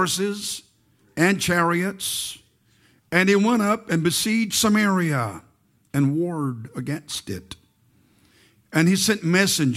horses, and chariots. And he went up and besieged Samaria and warred against it. And he sent messengers